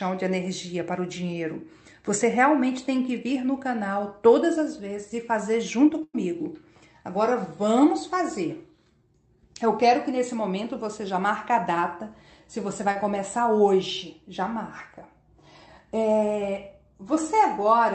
de energia para o dinheiro. Você realmente tem que vir no canal todas as vezes e fazer junto comigo. Agora vamos fazer. Eu quero que nesse momento você já marque a data. Se você vai começar hoje, já marca. É, você agora